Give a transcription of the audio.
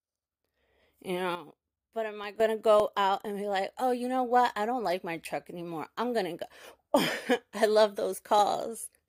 you know but am i gonna go out and be like oh you know what i don't like my truck anymore i'm gonna go i love those calls